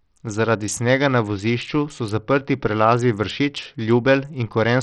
Zaradi snega na vozišču so zaprti prelazi Vršič, Ljubelj in Korensko